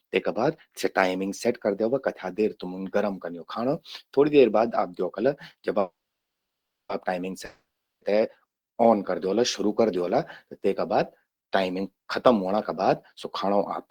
तेका बाद स्या टाइमिंग सेट कर द्यवा, कथ्या देर तुमुन गरम कन्न यो खाणो। थोड़ी देर बाद आप द्योखला जब आप टाइमिंग तेते ऑन कर द्योला शुरू कर द्योला। तेका बाद टाइमिंग खतम ह्वोण का बाद स्वो खाणो आपते